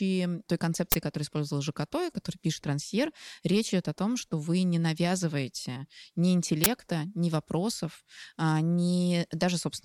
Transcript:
случае той концепции, которую использовал ЖКТ, который пишет трансьер, речь идет о том, что вы не навязываете ни интеллекта, ни вопросов, а, ни даже собственного